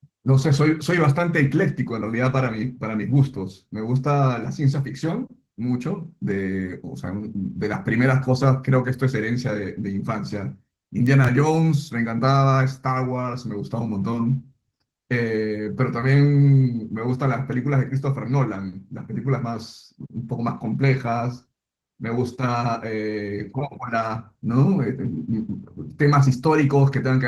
No sé, soy, soy bastante ecléctico en realidad para mí, para mis gustos. Me gusta la ciencia ficción mucho, de, o sea, un- de las primeras cosas, creo que esto es herencia de, de infancia. Indiana Jones, me encantaba, Star Wars, me gustaba un montón. Eh, pero también me gustan las películas de Christopher Nolan, las películas más, un poco más complejas. Me gusta eh, Coppola, ¿no? Eh, temas históricos que tengan que